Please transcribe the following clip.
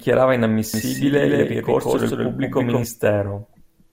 dichiarava inammissibile il ricorso del pubblico ministero.